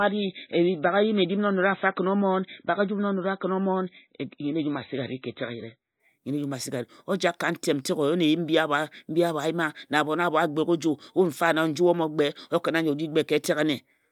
a ri baghe eyim-edim na o nora mfa kən omo yen. baghe ejum nji o nora kən omo yen. nnyen ejum a sik a ri ka etek ejere. o jak ka a tern ntek o yen eyim mbi abho a gbek oju. mfa nne nju o mo gbe o kəna nju o ji gbe ka etek ane